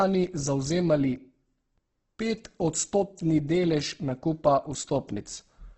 zavzemali petodstotni delež nakupa vstopnic.